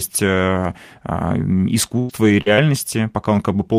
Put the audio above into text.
часть э, а, искусства и реальности, пока он как бы